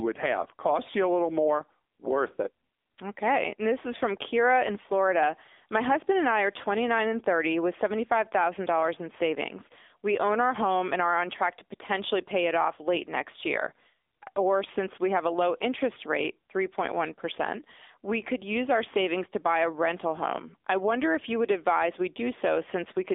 would have. Costs you a little more, worth it. Okay. And this is from Kira in Florida. My husband and I are 29 and 30 with $75,000 in savings. We own our home and are on track to potentially pay it off late next year. Or since we have a low interest rate, 3.1%, we could use our savings to buy a rental home. I wonder if you would advise we do so since we could